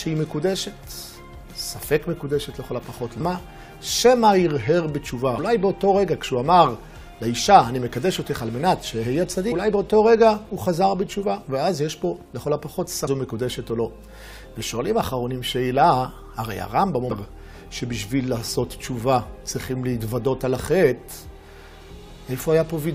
שהיא מקודשת, ספק מקודשת לכל הפחות. למה? שמא הרהר בתשובה. אולי באותו רגע, כשהוא אמר לאישה, אני מקדש אותך על מנת שאהיה צדיק, אולי באותו רגע הוא חזר בתשובה. ואז יש פה לכל הפחות ספק הזו מקודשת או לא. ושואלים אחרונים שאלה, הרי הרמב"ם אומר, שבשביל לעשות תשובה צריכים להתוודות על החטא, איפה היה פה